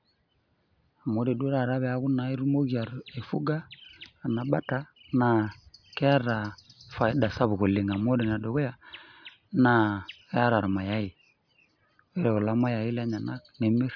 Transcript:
amu ore naa duo taata pee itumoki aifuga ena bata naa keata faida supuk oleng' amu keata , ene dukuya naa keata irmayai, ore kulo Mayai lenyenak naa imir